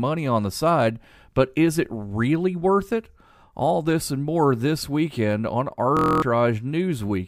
money on the side, but is it really worth it? All this and more this weekend on Arbitrage News